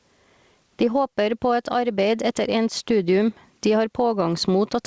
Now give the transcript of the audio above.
De håper på et arbeid etter endt studium , de har pågangsmot og